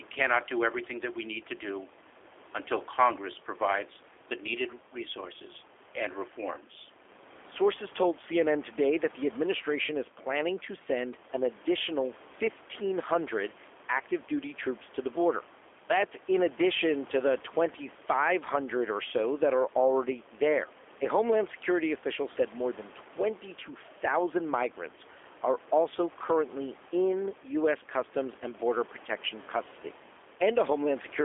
cannot do everything that we need to do until Congress provides the needed resources and reforms. Sources told CNN today that the administration is planning to send an additional 1,500 active duty troops to the border. That's in addition to the 2,500 or so that are already there. A Homeland Security official said more than 22,000 migrants are also currently in U.S. Customs and Border Protection custody. And a Homeland Security